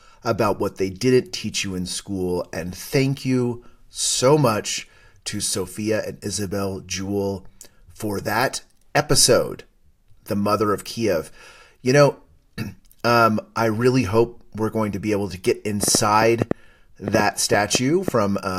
about what they didn't teach you in school. And thank you so much to Sophia and Isabel Jewell for that episode, The Mother of Kiev. You know, um, I really hope we're going to be able to get inside that statue from